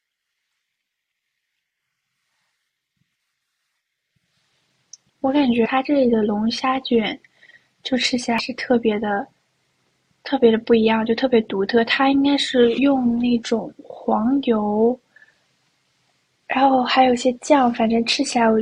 我感觉它这里的龙虾卷就吃起来是特别的、特别的不一样，就特别独特。它应该是用那种黄油。然后还有一些酱，反正吃起来我